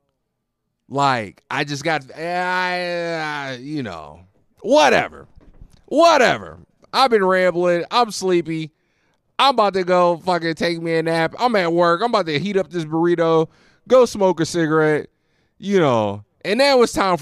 like I just got, eh, I, I, uh, you know, whatever, whatever. I've been rambling. I'm sleepy. I'm about to go fucking take me a nap. I'm at work. I'm about to heat up this burrito, go smoke a cigarette, you know. And now it's time